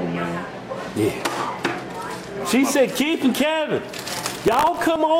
man. Yeah. She said, Keith and Kevin, y'all come